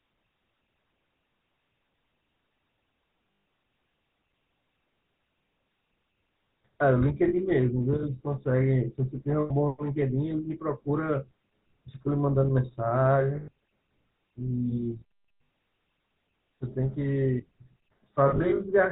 Ah, o LinkedIn mesmo, viu? Eles conseguem. Se você tiver bom LinkedIn, eles lhe procuram, ficam lhe mandando mensagem e você tem que fazer eles lhe